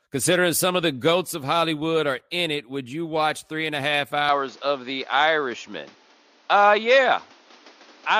Considering some of the goats of Hollywood are in it, would you watch three and a half hours of The Irishman? Uh, yeah. I